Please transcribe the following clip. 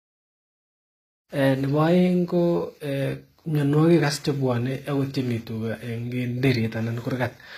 oret nemanyolu nebo oeng' ko mionwokik as chebwonei akot chemi tuga enko derit anan kurgat